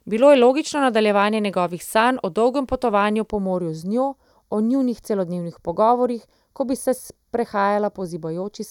Bilo je logično nadaljevanje njegovih sanj o dolgem potovanju po morju z njo, o njunih celodnevnih pogovorih, ko bi se sprehajala po zibajoči